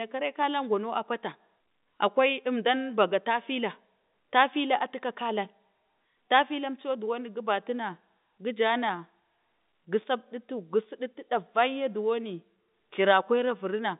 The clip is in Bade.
kari kalan go no a pata, akwai əmdan baga tafila, tafila atu na ka kalen, tafilam co duwan ni gu batu na gi ja na gi sapdutu ga sidatu ɗavayya, dowomi flaralewanra viruna,